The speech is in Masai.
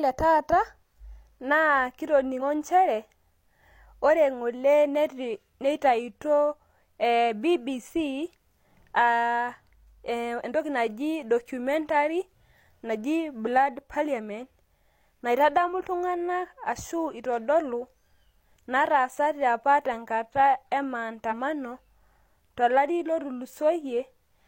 letaata naa kitoning`o nchere ore ng`ole neitayutuo BBC aa entoki naji documentary naji blood goverment. Naitadamu iltung`anak ashu itodolu nataasate apa tenkata e maandamano tolari lotulusoitie